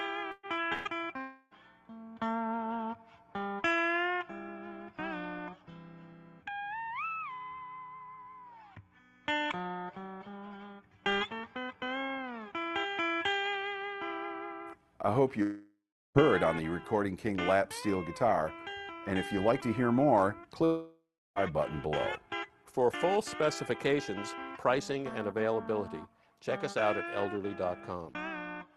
I hope you heard on the Recording King lap steel guitar, and if you'd like to hear more, click button below. For full specifications, pricing, and availability, check us out at elderly.com.